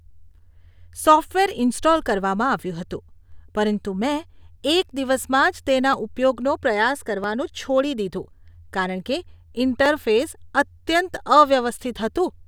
Software install કરવામાં આવ્યું હતું પરંતુ મેં એક દિવસમાં જ તેના ઉપયોગનો પ્રયાસ કરવાનું છોડી દીધું કારણ કે ઈન્ટરફેસ અત્યંત અવ્યવસ્થિત હતું.